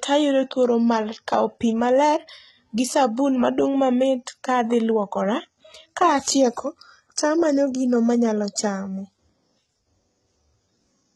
to ayudo thuolo mar kao pii maler, gi sabun madung mamit, ka adhi lwokora. Kaatieko, tamanyo gino manyalo chamo,